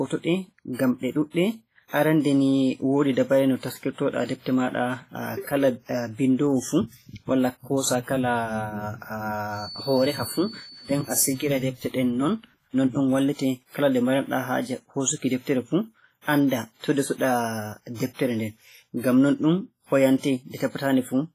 taskoto-ɗe ngam ɗe ɗuuɗɗe. Arannde ni, woodi dabare no taskirto-ɗaa defte maaɗa kala binndoowo fuu, walla koosaa kala hooreha fuu. Nden a sigira defte ɗen non. Nonɗum wallete kala nde maran-ɗaa haaje hoosuki deftere fuu anndaa to ndesu-ɗaa deftere nden. Ngam nonɗum hoyante nde tefataa-nde fuu